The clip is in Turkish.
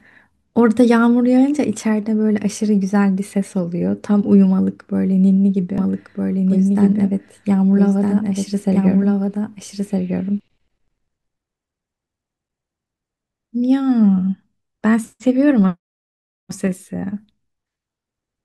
Orada yağmur yağınca içeride böyle aşırı güzel bir ses oluyor. Tam uyumalık böyle ninni gibi. O yüzden evet yağmurlu havada aşırı seviyorum. Ya ben seviyorum o sesi.